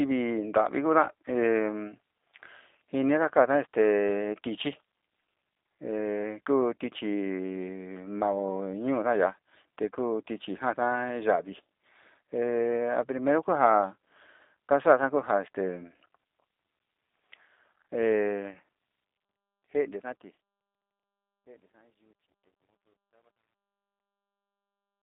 nayivi ntavi kuda e jinira kaasa este tichi e ku tichi mao nuda ya'a te ku tichi te jaasa yavi e a primero ku ja kasasa este e jentenati, jentesa jii yuchi te yuga te tavada yujati te